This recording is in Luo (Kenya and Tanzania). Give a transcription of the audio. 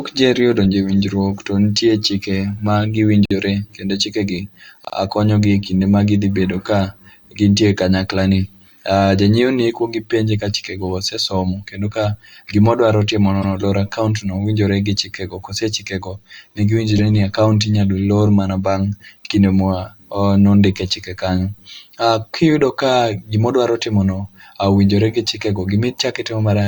ji ariyop odonje winjruok to ntie chike ma giwinjore kendo chike gi konyo gi e kinde ma gidhi bedo ka gintie kanyakla ni. Ah janyiewo ni ikwongi penje ka chike gi osesomo, kendo ka gimodwaro timono loro akaont no winjore gi chikego. Kose e chikego ne giwinjore ni akaont no inyalo lor mana bang' kinde ma o ne ondike chike kanyo. Ah kiyudoka gimodwa timo no owijnore gi chikego, gimichakitimo